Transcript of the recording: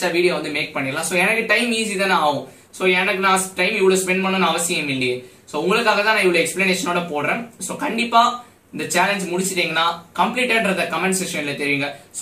video வந்து make பண்ணிடலாம் so எனக்கு டைம் ஈஸி தானே ஆகும் ஸோ எனக்கு நான் டைம் இவ்வளோ ஸ்பெண்ட் பண்ணணும்னு அவசியம் இல்லையே ஸோ உங்களுக்காக தான் நான் இவ்வளோ எக்ஸ்பிளேஷனோட போடுறேன் ஸோ கண்டிப்பாக இந்த சேலஞ்ச் முடிச்சிட்டிங்கன்னா கம்ப்ளீட்டட்ன்றத கமெண்ட் செஷனில் தெரியுங்க ஸோ